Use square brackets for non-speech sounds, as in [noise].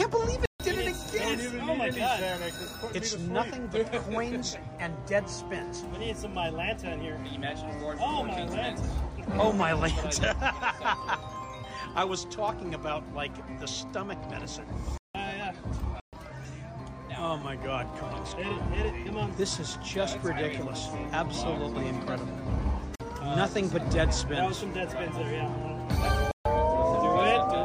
can't believe did it, again. oh my god. Xanax. It's nothing but [laughs] coins and dead spins. We need some Mylanta in here. Imagine you imagine Oh, Mylanta. Oh, Mylanta. [laughs] I was talking about like the stomach medicine. Uh, yeah. Oh my God, Connell's. This is just ridiculous. Absolutely incredible. Uh, Nothing but dead spins. That was some dead spins there, yeah. Do it, do